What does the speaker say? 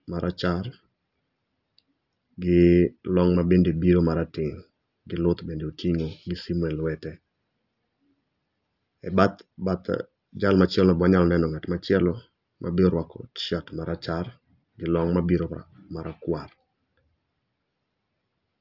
ma rachar gi long bende biro ma rateng' gi lluth bende oting'o gi simo e lwete. E bath bath jal machielo be wanya neno ng'at machielo ma orwako tishat ma rachar gi long ma biro ma ma rakwar.